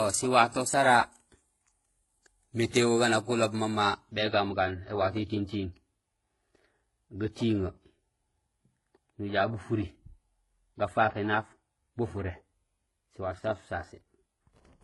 siwato sara météo gaan nak guloob mama bégaan bugaan éwato éting tiiŋ: gatiŋee, nujaal bu furi, gafaak énaaf, bo furé; siwato sasu so sasé.